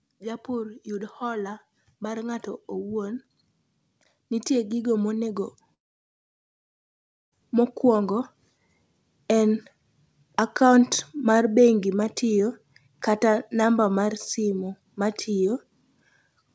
japur yud hola mar ng'ato owuon, nitie gigo monego Mokwongo en akaont mar bengi matiyo kata namba mar simu matiyo.